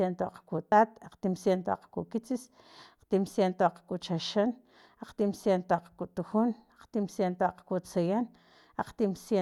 akgkutat, akgtimsiento akgkukitsis, akgtimcsiento akgkuchaxan akgtimsiento akgkutuyun, akgtimsiento akgkutsayan, akgtimciento